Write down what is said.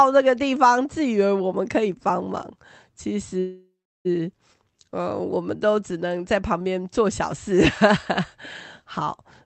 那个地方自以为我们可以帮忙，其实，呃，我们都只能在旁边做小事。好，